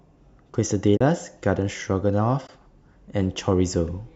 Quesadillas Garden Stroganoff and Chorizo